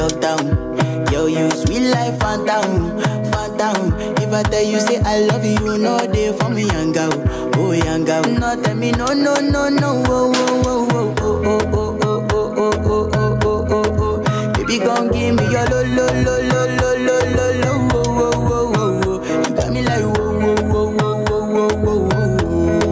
lockdown. Yo, you sweet life, fanta, fanta. If I tell you, say I love you, you no day for me, young girl, oh young girl. No, tell me, no, no, no, no, oh, oh, oh, oh, oh, oh, oh, oh, oh, oh, oh, oh, oh, oh. Baby, gon' give me your lo, lo, lo,